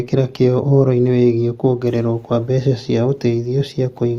gwĩkĩra kĩyo ũhoro-inĩ wĩgiĩ kuongererũo kwa mbeca cia ũteithio cia kũigana.